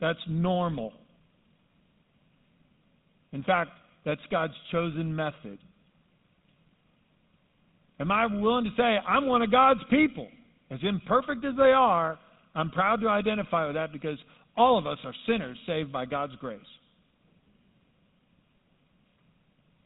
That's normal. In fact, that's God's chosen method. Am I willing to say, I'm one of God's people? As imperfect as they are, I'm proud to identify with that because all of us are sinners saved by God's grace.